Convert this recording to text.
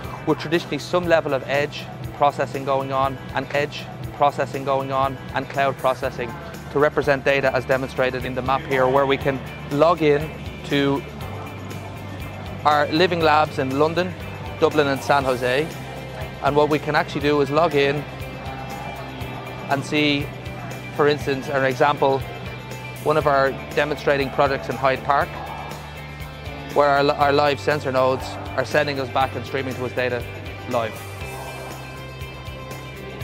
with traditionally some level of edge processing going on and cloud processing to represent data as demonstrated in the map here where we can log in to our living labs in London, Dublin and San Jose. And what we can actually do is log in and see, for instance, an example, one of our demonstrating projects in Hyde Park, where our, our live sensor nodes are sending us back and streaming to us data live.